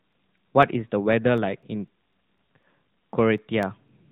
what is the weather like in Croatia